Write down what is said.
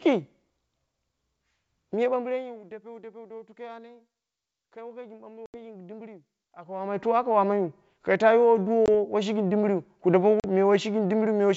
moi ɓambiren wu dape wu dape wu tau tuke ane, kai wokai gin dimbiriu aka wamai to? Aka wamaiyu, ka ta yo duwowo woshi gin dimbiru ku dapeku, me woshi gin dimbiriu, me woshi